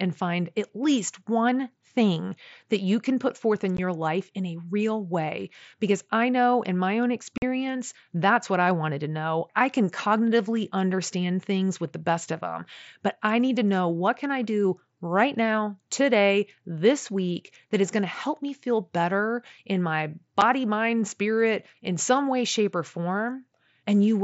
and find at least one thing that you can put forth in your life in a real way. Because I know in my own experience, that's what I wanted to know. I can cognitively understand things with the best of them, but I need to know what can I do right now, today, this week that is going to help me feel better in my body, mind, spirit in some way, shape, or form. And you will